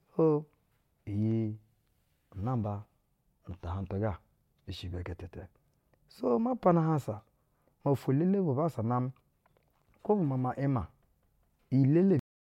gana ata, iyi i namba nu tahaƞnu tu ga i shɛ ibɛ gɛtɛtɛ. Na gana ata, ma pana ahansa, maa ofwo-elele bubassa namɛ, kwo bu mama ima-iyi-elele ebi